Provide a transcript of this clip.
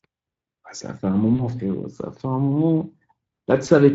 Ah, ça fait un moment frérot, ça fait un moment. Là tu sais avec